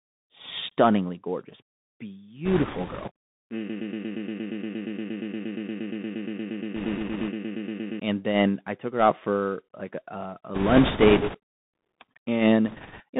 stunningly gorgeous, beautiful girl. Mm. And then I took her out for like a, a lunch date. And, you